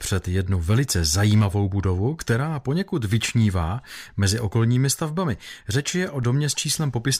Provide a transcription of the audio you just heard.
před jednu velice zajímavou budovu, která poněkud vyčnívá mezi okolními stavbami. Řeč je o domě s číslem popisným